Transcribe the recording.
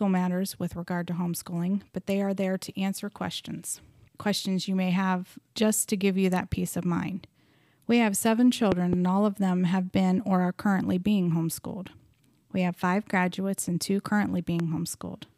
matters with regard to homeschooling, but they are there to answer questions. Questions you may have just to give you that peace of mind. We have seven children, and all of them have been or are currently being homeschooled. We have five graduates and two currently being homeschooled.